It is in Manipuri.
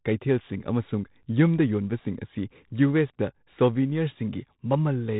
ꯀꯩꯊꯦꯜꯁꯤꯡ ꯑꯃꯁꯨꯡ ꯌꯨꯝꯗ ꯌꯣꯟꯕꯁꯤꯡ ꯑꯁꯤ ꯌꯨ. ꯑꯦꯁ. ꯗ ꯁꯣꯚꯦꯅꯤꯔꯁꯤꯡꯒꯤ ꯃꯃꯜ